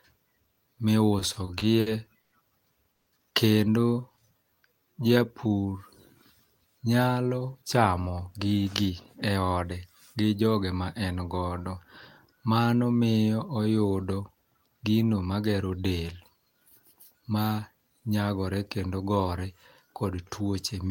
miuso gie kendo japur nyalo chamo gigi e ode gi joge ma en godo. Mano miyo oyudo gino magero del ma nyagore kendo gore kod tuoche